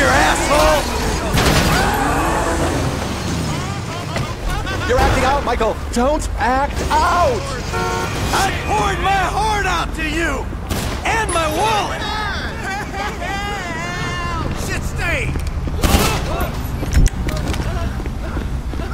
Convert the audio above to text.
out, Michael. Don't act out. I poured my heart out to you and my wallet.